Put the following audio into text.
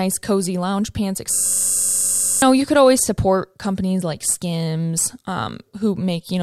nice cozy lounge pants, etc. know, you could always support companies like Skims, um, who make you know